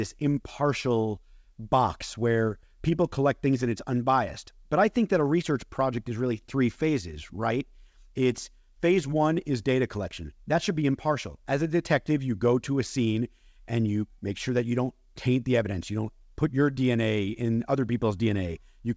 this impartial box where people collect things and it's unbiased. But I think that a research project is really three phases, right? It's phase one is data collection. That should be impartial. As a detective, you go to a scene, and you make sure that you don't taint the evidence. You don't put your DNA in other people's DNA. You